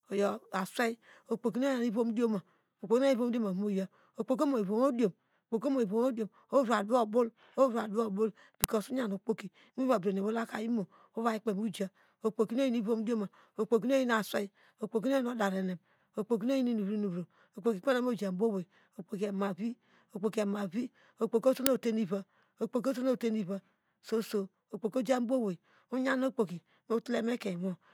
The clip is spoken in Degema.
Oyo aswei okpoki nu oyan okpoki nu oyaw nu ivom dioma ovomoya okpoki omu ivomwo odiom ohoka adowo ubol, oho kre adowobo because oyan okpoki inumuva bede ne wola ku imu okpoki nu oyi ivom ohonu okpoki nu oyeinu aswei okpoki nu oyi davenem okpoki nu oyi inovronkero, okpoki emavi okpoki omavi okpoki oso nu uti nu ivi okpoki osonu ote nivi soso okpoki ojam obow ewei oyeane okpoki motlema ekein wo